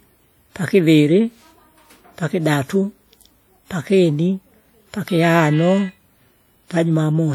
pakiviri, pakidatu, pakeni, pakinano, pajumamosi,